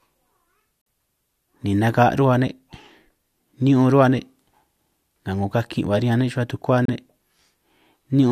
ni naka' rruhua ne' ni'ñun rruba ne', nga 'ngo kakin' ba riñan ne' chuba tukua ne', ni'ñun